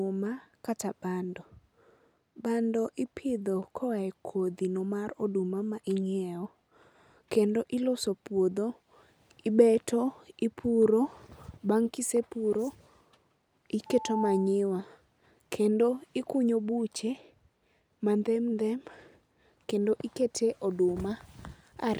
oduma kata bando. Bando ipidho koa e kodhino mar oduma ma ing'ieo kendo iloso puodho, ibeto, ipuro bang' kisepuro iketo manyiwa kendo ikunyo buche mandhem ndhem kendo ikete oduma